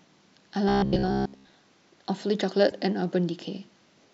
Alain Delon Awfully Chocolate and Urban Decay